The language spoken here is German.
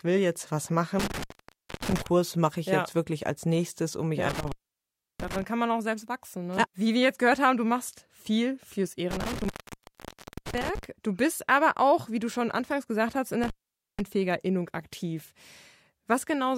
will jetzt was machen. Kurs mache ich ja. jetzt wirklich als nächstes, um mich ja. kann man auch selbst wachsen. Ne? Ja wie wir jetzt gehört haben, du machst viel fürs Ehrenamt, Du bist aber auch, wie du schon anfangs gesagt hast, in Schornsteinfegerinnung aktiv. Was genau